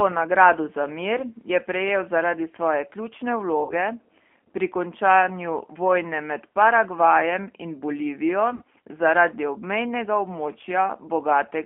nagrado za mir je prejel zaradi svoje ključne vloge pri končanju vojne med Paragvajem in Bolivijo zaradi obmejnega območja, bogatega